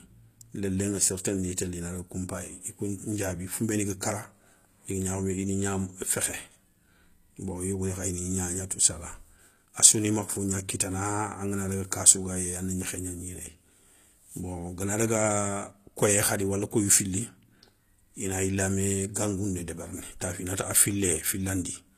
léléŋa séré tani télé i nadaga koun payi koun diabi, founbéni ga kara, i ni gna fékhé bon i yogoni kha i ni gnagna toussala, assouni makhafo gna kittana angana daga kassou gayé a na gnékhé gna gninéyi bon, gana daga, koyé khadi wala koyou fili, ina yila mé gangoundé débérini ta fil, inati a filéyé filandi,